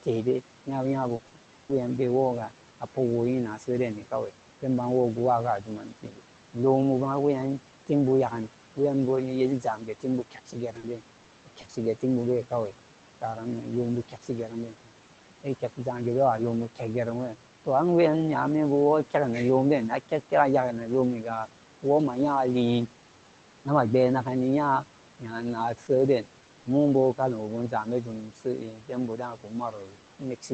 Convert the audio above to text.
tebe yaba yabupat weyan tebe a poogyinnaseden kawai penba wogu waga zuman tebe lóómbuma weyan kyashi gerenbe kyakshigeren timbu be kawai karannan lóómbu kyak shigeren dan zage bewa lóómbu kyakgeren toh anwenan akyagenen lóóm den akyak kyak yagi lóómiga womanya li amma pbéé naganni nyanaseden mobóó kalumwubu zamende seden jumse penboda kun maro negsi geren